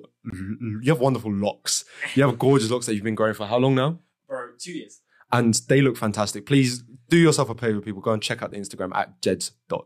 you have wonderful locks. You have gorgeous locks that you've been growing for how long now? Bro, two years. And they look fantastic. Please do yourself a favor, people. Go and check out the Instagram at